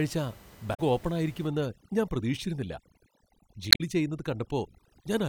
open ആയിരിക്കുമെന്ന് ഞാൻ പ്രതീക്ഷിച്ചിരുന്നില്ല, ജോലി ചെയ്യുന്നത് കണ്ടപ്പോ ഞാൻ